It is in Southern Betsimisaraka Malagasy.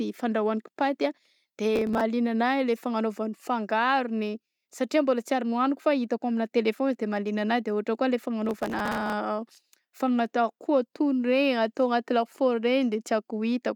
fandrahôako paty a de mahaliagna anay le fagnanôvany fangarony satria mbôla tsy ary nohanoko fa itako aminà tele foagna de mahaliana ana de ôhatra kô le fagnanaovana fagnatao akoho tono regny atao agnaty lafoagnary regny de tiako hita